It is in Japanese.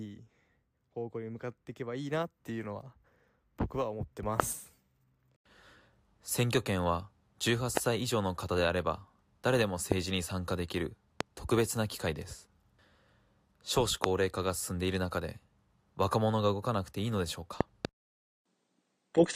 いい方向に向かっていけばいいなっていうのは僕は思ってます選挙権は18歳以上の方であれば誰でも政治に参加できる特別な機会です少子高齢化が進んでいる中で若者が動かなくていいのでしょうか僕